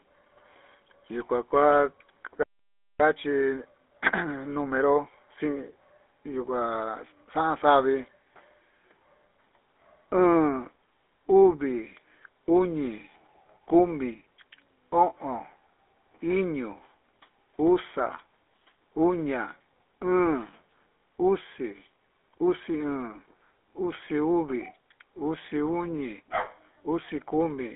Ihó kuá kuá xachí número xii yunguá xan xavii, oon, uví, uñi, komi, o'on, iño, uxa, uña'a, óón, uxi, uxi oon, uxi uví, uxi uñi, uxi komi,